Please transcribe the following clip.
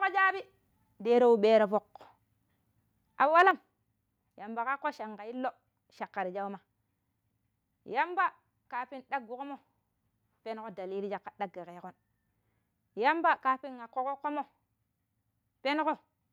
shaabi nɗero wu ɓeero foƙ, awalam yamba ƙaƙƙo shanƙa illo caƙƙa ta shauma yamba kafin dagowo̱nmo̱ penigo dalili jaga Dagarego̱n yamba aƙƙeƙo ƙoƙƙomo peniƙo caƙƙa ƙa elenƙuniidon manugo ni minji caƙƙa ma shauƙeƙo shanƙan shau piɗimo ƙamma tida tuƙuni caƙƙa ɗoƙ ashinji